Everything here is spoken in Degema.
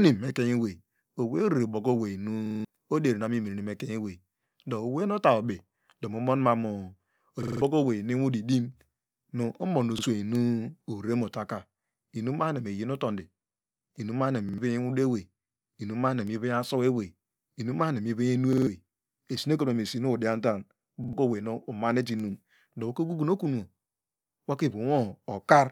ekery eway orereboko werynu odeni imabo mimmene mi ekemeney do owey nu ota ubi domo mamul ojabota way nu unwudu idim nu omonusuen nu oreremotaka irumahine iyinutondi inumnohine mivenye iruwudu ewey inumnohine mi venye enu ewey esinekotuman esinu udiantan boku ovenu inumahine bebinum dowoka egugun okunumo woka ivomwo okar